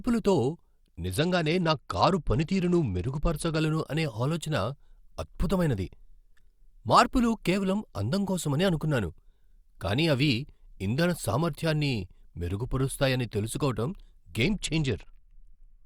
మార్పులతో నిజంగానే నా కారు పనితీరును మెరుగుపరచగలను అనే ఆలోచన అద్భుతమైనది. మార్పులు కేవలం అందం కోసమని అనుకున్నాను, కానీ అవి ఇంధన సామర్థ్యాన్ని మెరుగుపరుస్తాయని తెలుసుకోవడం గేమ్ ఛేంజర్.